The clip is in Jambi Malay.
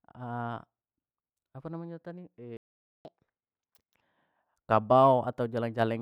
apo namo nyo tadi kabau atau jalengjaleng